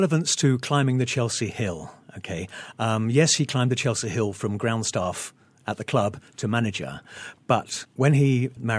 relevance to climbing the Chelsea Hill. Okay, um, yes, he climbed the Chelsea Hill from ground staff at the club to manager, but when he